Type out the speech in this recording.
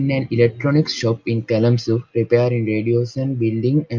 in an electronics shop in Kalamazoo, repairing radios and building